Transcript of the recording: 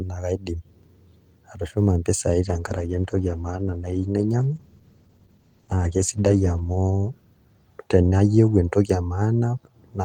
naa kaidim atushuma mpisai tenkaraki entoki emaana nayieu nainyiag'u naa kesidai amu tenayieu entoki emaana